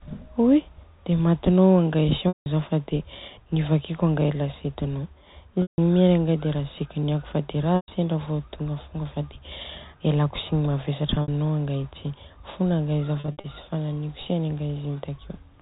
Oiii, de matinô angay siogna zaho fa dia nivakiko anvayyi lasetinô. iny mi any angay de tsy kiniako fa fade ra sendra vôndogna fogna fade ialako tsigny mavesatra aminô angay ty. Mifona angay zao fa tsy fananiko si any angay izy in takeo.